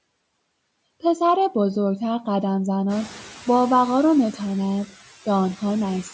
پسر بزرگتر قدم زنان با وقار و متانت به آنها نزدیک